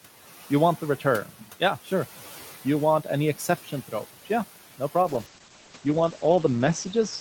You want the return. Yeah, sure. You want any exception throw? Yeah, no problem you want all the messages